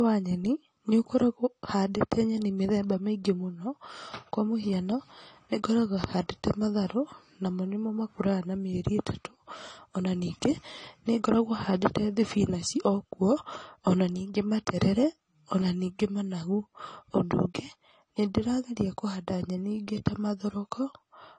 wa nyeni ningoragwo handĩte nyeni mithemba mĩingĩ mũno kwa mũhiano nĩngoragwo handĩte matharũ namo nĩmo makũraga na mĩeri ĩtatũ ona ningĩ nĩngoragwo handĩte thibinaci okuo ona nĩngĩ materere ona ningĩ managu ũndũ ũngĩ nindĩrageria kũhanda nyeni ingĩ ta mathoroko